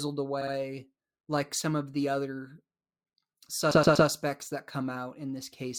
away, like some of the other suspects that come out in this case